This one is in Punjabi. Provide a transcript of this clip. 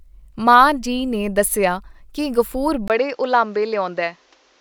ਮਾਂ ਜੀ ਨੇ ਦੱਸਿਆ ਕੀ ਗ਼ਫੂਰ ਬੜੇ ਉਲਾਂਭੇ ਲਿਆਉਂਦੈ.